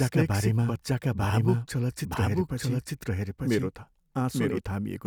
dyslexic बच्चाका बारेमा भावुक चलचित्र हेरेपछि मेरो त